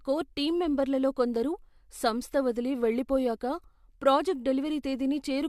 core team మెంబర్లలో కొందరు సంస్థ వదిలి వెళ్ళిపోయాక ప్రాజెక్ట్ డెలివరీ తేదీని